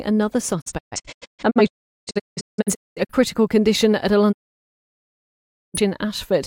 another suspect. A motorcyclist remains in a critical condition at a London in Ashford.